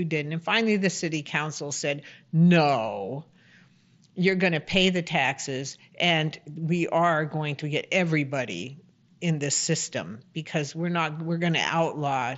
didn't. And finally, the city council said, no, you're going to pay the taxes, and we are going to get everybody in this system because we're not we're going to outlaw